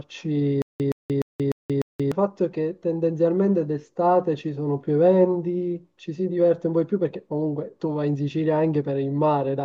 andarci fatto che tendenzialmente d'estate ci sono più eventi, ci si diverte un po' di più perché comunque tu vai in Sicilia anche per il mare,